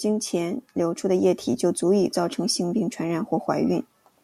精前流出的液体就足以造成性病传染或怀孕。